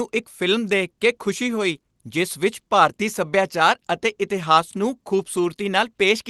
ਇੱਕ ਫ਼ਿਲਮ ਦੇਖ ਕੇ ਖੁਸ਼ੀ ਹੋਈ ਜਿਸ ਵਿੱਚ ਭਾਰਤੀ ਸੱਭਿਆਚਾਰ ਅਤੇ ਇਤਿਹਾਸ ਨੂੰ ਖ਼ੂਬਸੂਰਤੀ ਨਾਲ ਪੇਸ਼